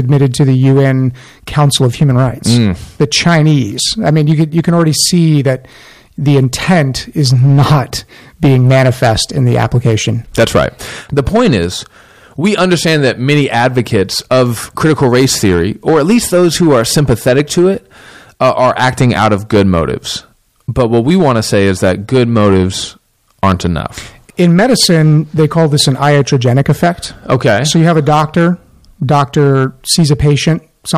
admitted to the UN Council of Human Rights. Mm. The Chinese. I mean, you could, you can already see that the intent is not being manifest in the application. That's right. The point is, we understand that many advocates of critical race theory, or at least those who are sympathetic to it, uh, are acting out of good motives. But what we want to say is that good motives aren't enough. In medicine, they call this an iatrogenic effect. Okay. So you have a doctor, doctor sees a patient,